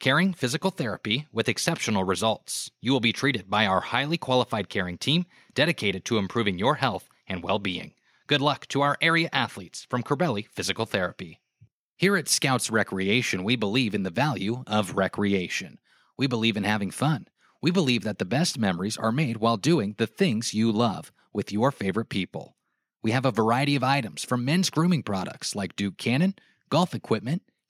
caring physical therapy with exceptional results. You will be treated by our highly qualified caring team dedicated to improving your health and well being. Good luck to our area athletes from Corbelli Physical Therapy. Here at Scouts Recreation, we believe in the value of recreation. We believe in having fun. We believe that the best memories are made while doing the things you love with your favorite people. We have a variety of items from men's grooming products like Duke Cannon, golf equipment,